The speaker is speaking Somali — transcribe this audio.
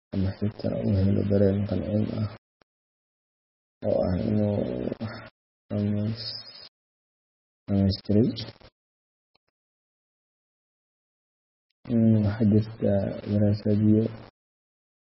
ama xitaa u helo dareen qancin ah oo ah inuu wax dhammaystiray. Waxaa jirta daraasadyo